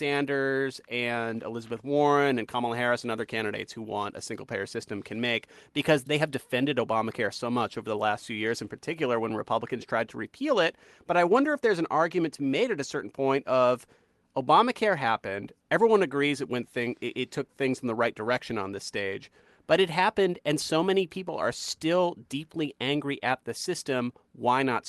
Sanders and Elizabeth Warren and Kamala Harris and other candidates who want a single payer system can make because they have defended Obamacare so much over the last few years, in particular when Republicans tried to repeal it. But I wonder if there's an argument to be made at a certain point of Obamacare happened. Everyone agrees it went thing it, it took things in the right direction on this stage. But it happened, and so many people are still deeply angry at the system. Why not